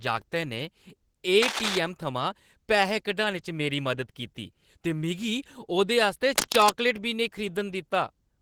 जागतै ने ए.टी.ऐम्म. थमां पैसे कड्ढने च मेरी मदद कीती ते मिगी ओह्‌दे आस्तै चॉकलेट बी नेईं खरीदन दित्ता।